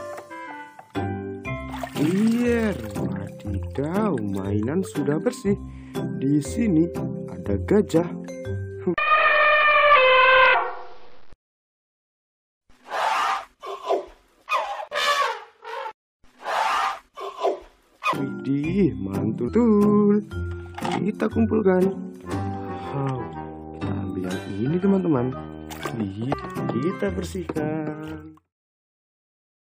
Wadaw, mainan sudah bersih. Di sini ada gajah. Widih, mantul-mantul. Kita kumpulkan. Wow, kita ambil yang ini teman-teman. Ih, kita bersihkan.